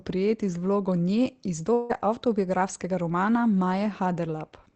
spoprijeti z vlogo Nje iz avtobiografskega romana Maje Haderlap?